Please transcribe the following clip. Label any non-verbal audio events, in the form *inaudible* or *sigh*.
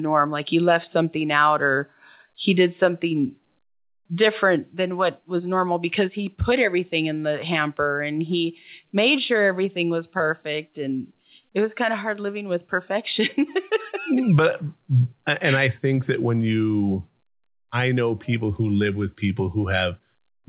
norm, like he left something out or he did something different than what was normal because he put everything in the hamper and he made sure everything was perfect and it was kind of hard living with perfection. *laughs* but and I think that when you I know people who live with people who have